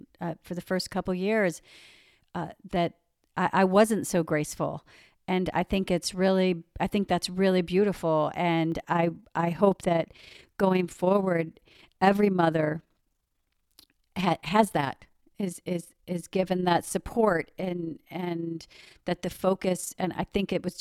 uh, for the first couple years, uh, that I, wasn't so graceful and I think it's really I think that's really beautiful and I I hope that going forward every mother ha- has that is is is given that support and and that the focus and I think it was